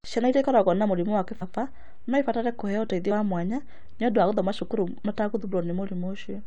Ciana iria ikoragwo na mũrimũ wa kĩbaba no ibatare kũheo ũteithio wa mwanya nĩ ũndũ wa gũthoma cukuru matagũthumbũrwo nĩ mũrimũ ũcio.